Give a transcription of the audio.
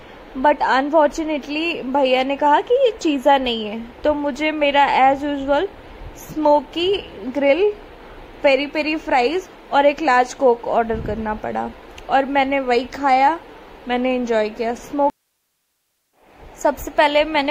but unfortunately भैया ने कहा कि ये चीज़ा नहीं है तो मुझे मेरा as usual smoky grill peri peri fries और एक लार्ज कोक ऑर्डर करना पड़ा और मैंने वही खाया मैंने इन्जॉय किया स्मोक सबसे पहले मैंने